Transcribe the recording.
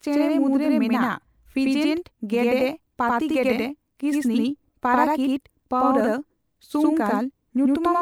ᱪᱮᱬᱮ ᱢᱩᱫᱽᱨᱮ ᱢᱮᱱᱟᱜ ᱯᱷᱤᱡᱮᱱᱴ, ᱜᱮᱰᱮ, ᱯᱟᱹᱛᱤ ᱜᱮᱰᱮ, ᱠᱤᱥᱱᱤ, ᱯᱟᱨᱟᱠᱤᱴ, ᱯᱟᱣᱨᱟ, ᱥᱩᱝᱠᱟᱹᱞ(ᱧᱩᱛᱩᱢᱟᱱ